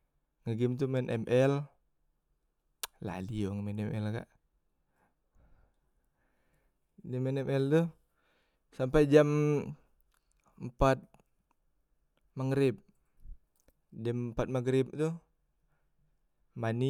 nge game tu maen ml lali wong maen ml kak dem maen ml tu sampai jam empat megreb, dem empat megreb tu mani